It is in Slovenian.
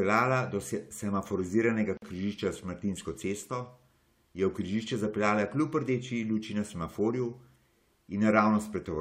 pripeljala do semaforiziranega križišča s Šmartinsko cesto, je v križišče zapeljala kljub rdeči luči na semaforju in naravnost pred